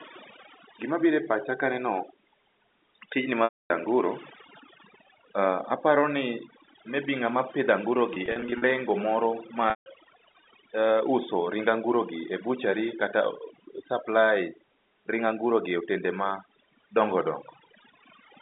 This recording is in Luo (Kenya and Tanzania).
Gima biro e pacha ka aneno tijni mar anguro, aparoni maybe ngama pidho anguro gi en gi lengo moro mar uso ring anguro gi e butchery kata supply[s] ring anguro gi e otende madongo dongo